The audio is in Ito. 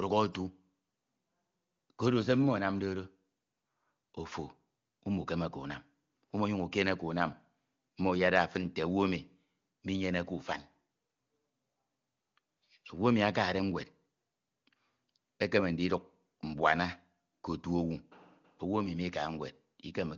uduk otu koro se mmo anamde do, ofo umukemeke unam umunyeñ ukieneke unaw mmo enyeda fin nte owu emi mumyeneke ufan. Owu emi akade ñwed okade ñwed ekeme ndibuana ke otu owu, owu emi mikaha ñwed ikemeke